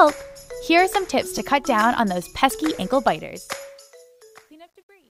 here are some tips to cut down on those pesky ankle biters. Clean up debris